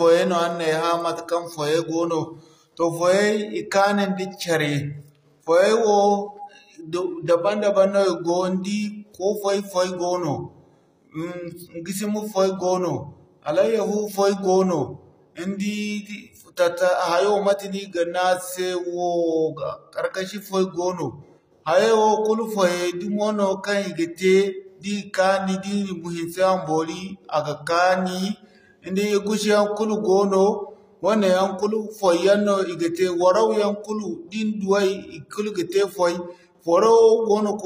foyay no araŋ na ay hã matekaŋ foyay goono. Toh foyay i kaani nda care, foyay wo, dabam-dabam no i go ni di koofay foy goono, gisima foy goono, alayya fu foy goono, ni di tatta ayay mate no i ga ne a se wo, karkashi foy goono. Hayay wo kulu foyay dumay no kaŋ i ga te di ka ni di hinse a ma boori a ga kaani. Ni di Egusi yaŋ kulu goono, wane yaŋ kulu foy yaŋ no i ga te, waraw yaŋ kulu din du way ikulu ga te foy, warawo goono,